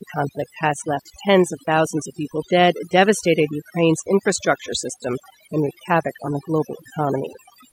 The conflict has left tens of thousands of people dead, devastated Ukraine's infrastructure system, and wreaked havoc on the global economy.